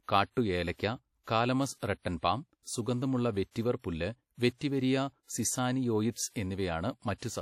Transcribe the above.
കാട്ടുഏലയ്ക്ക, calamus rattan palm, സുഗന്ധമുള്ള vetiver പുല്ല്, vetiveria zizanioides എന്നിവയാണ് മറ്റ്